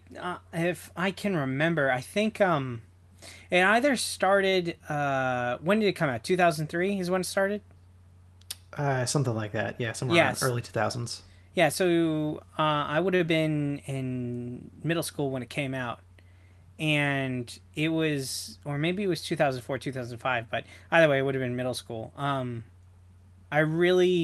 uh, if I can remember, I think um, it either started uh, when did it come out? Two thousand three is when it started. Uh, something like that. Yeah, somewhere yes. early two thousands. Yeah, so uh, I would have been in middle school when it came out, and it was or maybe it was 2004 2005 but either way it would have been middle school um, i really